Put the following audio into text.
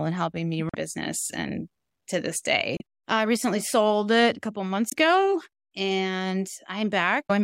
in helping me run business and to this day. I recently sold it a couple months ago and I'm back. going